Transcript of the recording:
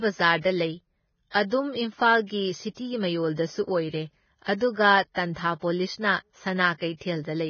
ꯕꯖꯥꯔꯗ ꯂꯩ, ꯑꯗꯨꯝ ꯏꯝꯐꯥꯜꯒꯤ ꯁꯤꯇꯤ ꯃꯌꯣꯜꯗꯁꯨ ꯑꯣꯏꯔꯦ, ꯑꯗꯨꯒ ꯇꯥꯟꯊꯥꯄꯣꯂꯤꯁꯅ ꯁꯅꯥ ꯀꯩꯊꯦꯜꯗ